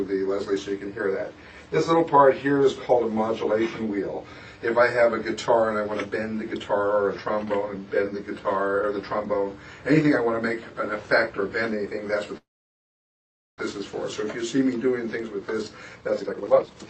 the Leslie so you can hear that. This little part here is called a modulation wheel. If I have a guitar and I want to bend the guitar or a trombone and bend the guitar or the trombone, anything I want to make an effect or bend anything, that's what this is for. So if you see me doing things with this, that's exactly what it was.